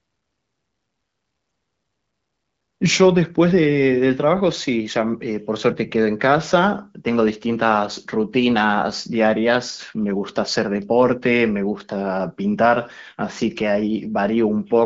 Yo después de- del trabajo, sí, ya eh, por suerte quedo en casa, tengo distintas rutinas diarias, me gusta hacer deporte, me gusta pintar, así que ahí varío un poco